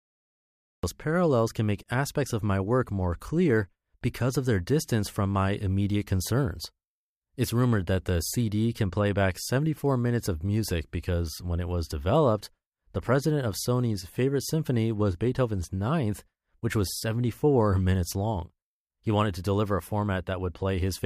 found, those parallels can make aspects of my work more clear because of their distance from my immediate concerns. It's rumored that the CD can play back 74 minutes of music because when it was developed, the president of Sony's favorite symphony was Beethoven's Ninth, which was 74 minutes long. He wanted to deliver a format that would play his